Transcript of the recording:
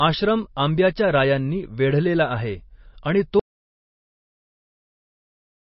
आश्रम आंब्याच्या रायांनी वेढलेला आहे आणि तो